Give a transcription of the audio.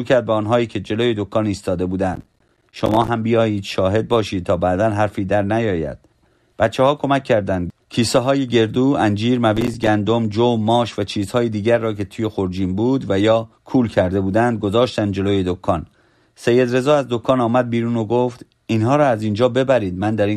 کرد به آنهایی که جلوی دکان ایستاده بودند شما هم بیایید شاهد باشید تا بعدا حرفی در نیاید بچه ها کمک کردند کیسه های گردو، انجیر، مویز، گندم، جو، ماش و چیزهای دیگر را که توی خورجین بود و یا کول کرده بودند گذاشتن جلوی دکان. سید رضا از دکان آمد بیرون و گفت: اینها را از اینجا ببرید من در این